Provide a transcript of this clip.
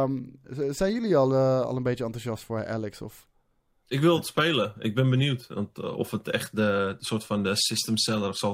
zijn jullie al, al een beetje enthousiast voor Alex? Of? Ik wil het spelen. Ik ben benieuwd want, of het echt de, de, soort van de system seller zal